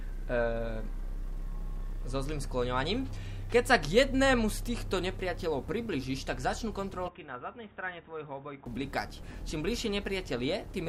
E, so zlým skloňovaním. Keď sa k jednému z týchto nepriateľov približíš, tak začnú kontrolky na zadnej strane tvojho obojku blikať. Čím bližšie nepriateľ je, tým